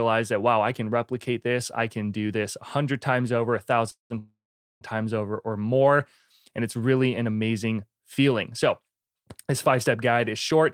realize that, wow, I can replicate this. I can do this 100 times over, 1,000 times over, or more. And it's really an amazing feeling. So, this five step guide is short,